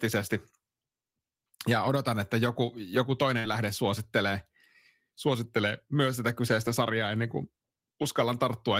skeptisesti. Ja odotan, että joku, joku toinen lähde suosittelee, suosittelee myös tätä kyseistä sarjaa ennen kuin uskallan tarttua.